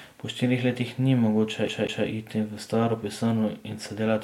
Po štirih letih ni mogoče iti v staro pisarno in se delati,